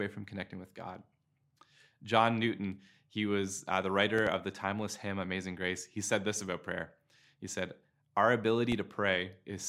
away from connecting with God. John Newton, he was uh, the writer of the timeless hymn Amazing Grace. He said this about prayer. He said, Our ability to pray is